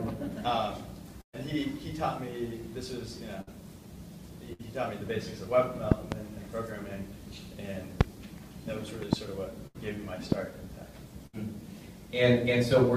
right. Um, and he, he taught me, this was, you know, he, he taught me the basics of web development and programming, and that was really sort of what, what gave me my start in tech. Mm. And and so were